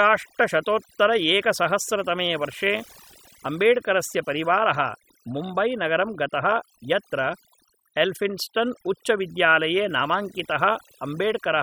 सप्तनवत्यधिकाष्टशतोत्तरएकसहस्रतमे वर्षे अम्बेड्करस्य परिवारः मुम्बैनगरं गतः यत्र एल्फिन्स्टन् उच्चविद्यालये नामाङ्कितः अम्बेड्करः